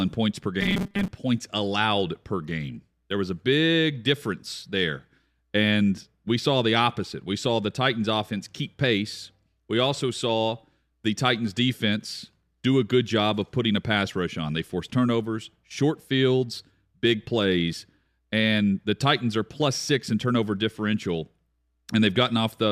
in points per game and points allowed per game. There was a big difference there. And we saw the opposite. We saw the Titans offense keep pace. We also saw the Titans defense do a good job of putting a pass rush on. They forced turnovers, short fields, big plays. And the Titans are plus six in turnover differential and they've gotten off the